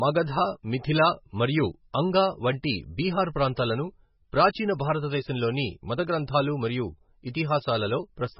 మగధ, మిథిల మరియు అంగ వంటి బీహార్ ప్రాంతాలను ప్రాచీన భారతదేశంలోని మత గ్రంథాలు మరియు ఇతిహాసాలలో